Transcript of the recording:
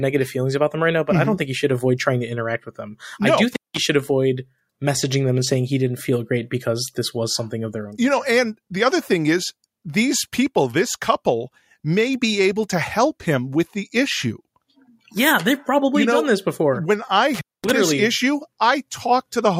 negative feelings about them right now, but mm-hmm. I don't think he should avoid trying to interact with them. No. I do think should avoid messaging them and saying he didn't feel great because this was something of their own. You know, and the other thing is, these people, this couple, may be able to help him with the issue. Yeah, they've probably you know, done this before. When I like, this issue, I talked to the